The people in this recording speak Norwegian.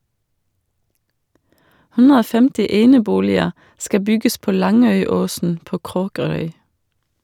150 eneboliger skal bygges på Langøyåsen på Kråkerøy.